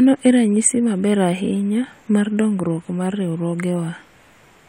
mano e ranyisi maber ahinya mar dongruok mar riwruoge wa